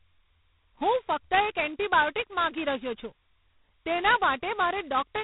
હું ફક્ત એક એન્ટિબાયોટિક માગી રહ્યો છું! તેના માટે મારે ડૉક્ટરના